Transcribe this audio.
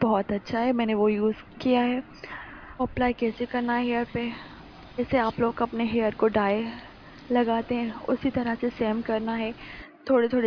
बहुत अच्छा है मैंने वो यूज़ किया है अप्लाई कैसे करना है हेयर पे जैसे आप लोग अपने हेयर को डाई लगाते हैं उसी तरह से सेम करना है थोड़े थोड़े